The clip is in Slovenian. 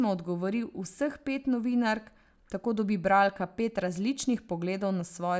odgovori vseh pet novinark, tako dobi bralka pet različnih pogledov na svojo